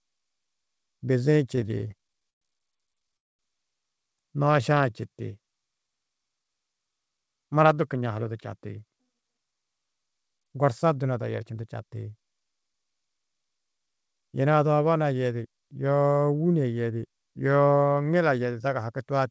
Bizi-ĩ čidi, nooša-ã čiti, mura du kuñahulu du čati, gorsa dunada yerčindu čati, yina ada obona yeidu, yoo wûne yeidu, yoo ŋila yeidu, zaga haki tuatidîe